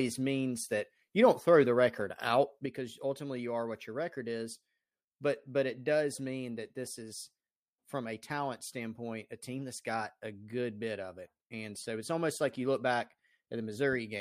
means that you don't throw the record out because ultimately you are what your record is but but it does mean that this is from a talent standpoint a team that's got a good bit of it and so it's almost like you look back at the missouri